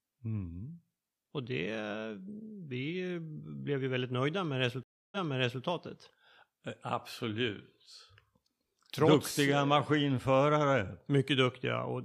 Mm. Och det, vi blev ju väldigt nöjda med resultatet. Eh, absolut. Trots, duktiga maskinförare. Mycket duktiga och